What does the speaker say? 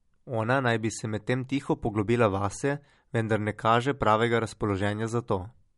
Ona naj bi se medtem tiho poglobila vase, vendar ne kaže pravega razpoloženja za to.